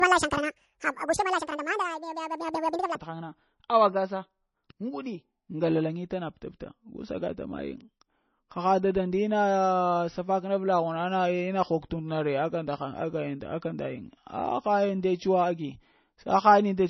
la shankara na ha go shekebəŋ la shankara na, haba, shəkebəŋ la shankara nda mandala b'-bə-ba-ba bindiga avla tahaŋ na awagasa ŋguɗi, ŋgala lanita na papta gu sagata mayiŋ haha dada ndina ah ah ah safak na avla hun na na ah ha tna hog tu t’ und na re aka ndahaŋ aka nda haŋ aka ndayiŋ, apa hayiŋ ndets wo agi aha yiŋ ndets